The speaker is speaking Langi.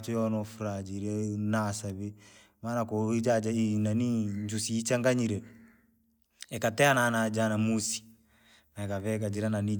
chio nofraha jiri nasaa vii. Maana koo ijaja inanii njusi ijichanganyire, ikatea nana jana muusi, ikavikaa jire nanii